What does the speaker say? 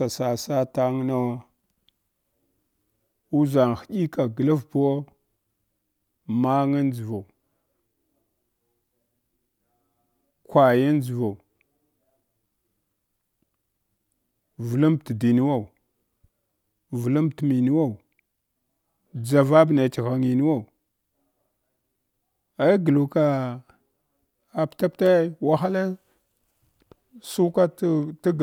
Sasa-sasa tangno uʒang hdqika glaf buwo, mangn dʒvo, kwayan dʒvo, vlamb t’ dinuwa, vlamb t’ munuwo, dʒavab nech ghanginuwo ai gluka aptaptaya wahalaya suka t’ tgal